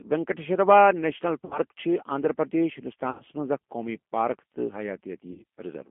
Venkateshwara national park چھِ آندھرا پردیش، ہندوستانَس منٛز اکھ قومی پارک تہٕ حیٲتیٲتی ریزرو۔